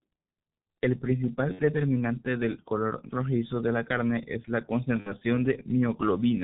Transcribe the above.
El principal determinante del color rojizo de la carne es la concentración de mioglobina.